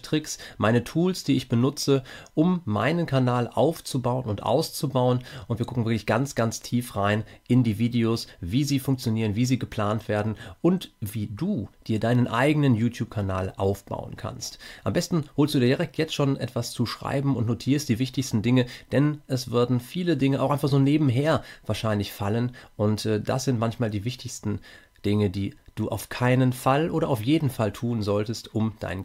Tricks, meine Tools, die ich benutze, um meinen Kanal aufzubauen und auszubauen. Und wir gucken wirklich ganz, ganz tief rein in die Videos, wie sie funktionieren, wie sie geplant werden und wie du dir deinen eigenen YouTube-Kanal aufbauen kannst. Am besten holst du dir direkt jetzt schon etwas zu schreiben und notierst die wichtigsten Dinge, denn es werden viele Dinge auch einfach so nebenher wahrscheinlich fallen und äh, das sind manchmal die wichtigsten Dinge, die du auf keinen Fall oder auf jeden Fall tun solltest, um deinen